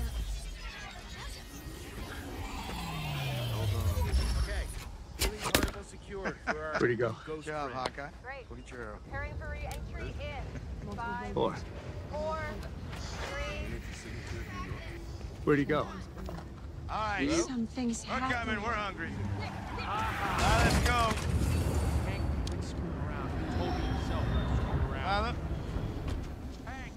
secured for our Pretty go. Good job, Hawkeye. Great. Look at your arrow. Preparing for re-entry in five, four, four, Where'd he go? All right. Hello? Something's We're happening. coming. We're hungry. Nick, Nick. Uh, let's go. Pilot. Hank.